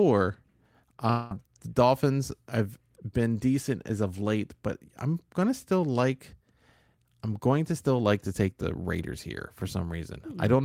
score. Uh, the Dolphins have been decent as of late, but I'm gonna still like. I'm going to still like to take the Raiders here for some reason. I hmm. don't